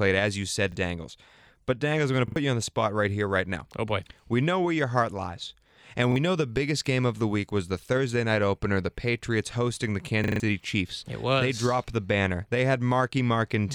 played, as you said, Dangles. But Dangles, I'm going to put you on the spot right here, right now. Oh boy. We know where your heart lies. And we know the biggest game of the week was the Thursday night opener, the Patriots hosting the Kansas City Chiefs. It was. They dropped the banner. They had Marky Mark in